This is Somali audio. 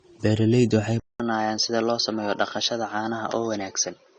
Beeraleydu waxay baranayaan sida loo sameeyo dhaqashada caanaha oo wanaagsan.